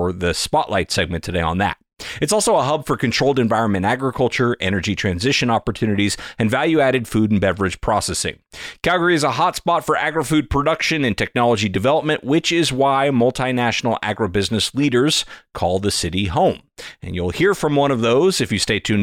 the spotlight segment today on that. It's also a hub for controlled environment agriculture, energy transition opportunities, and value added food and beverage processing. Calgary is a hotspot for agri food production and technology development, which is why multinational agribusiness leaders call the city home. And you'll hear from one of those if you stay tuned